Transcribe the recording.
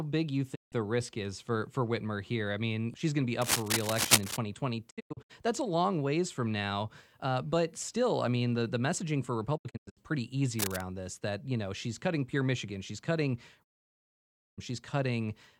big you think the risk is for, for Whitmer here. I mean, she's going to be up for reelection in 2022. That's a long ways from now now. Uh, but still, I mean, the, the messaging for Republicans is pretty easy around this that, you know, she's cutting Pure Michigan, she's cutting she's cutting